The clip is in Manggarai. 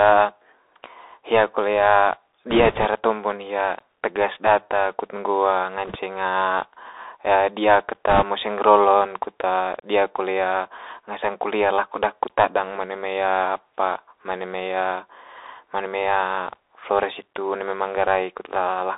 hia kole dia cara tombo'n hia tegas daat kut nggo nganceng dia ket mose ngger olo'n, kut dia kole ngasang kulia lako daku tadang mai one mai apa mai one mai mai one mai flores hitu one mai manggarai kut la-